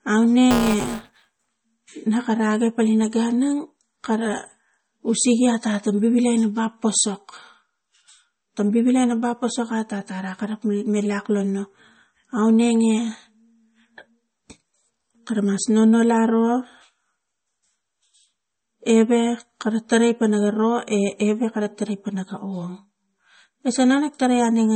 aunenge na kara agi palina gun nang kara usege aga atung vivilai na bap ta sok tang vivilai na bap ta sok ata ta karap na laklo no. Aunenge kara mas nonol aro ewek kara tarai pana ro e ewek kana tarai pana kavong nisana pan tarai aneng